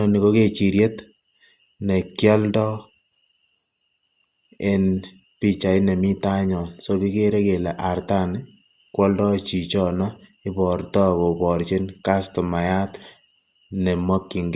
inoni ko kechiriet nekioldo en pichait nemii yainyon, so kikere kelee artani kwoldo chichono iborto koborchin customayat nemokyinge